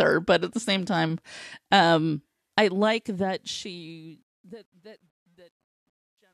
her, but at the same time, um, I like that she that that that